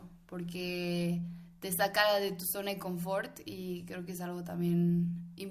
porque te saca de tu zona de confort y creo que es algo también